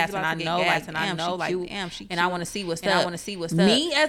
about to get gas, and I know like, damn, she cute, and I want to see what's up.